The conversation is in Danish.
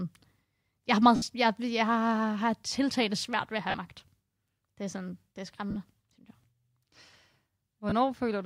jeg har, meget, jeg, jeg har, har tiltaget svært ved at have magt. Det er sådan, det er skræmmende, synes jeg. Hvornår føler du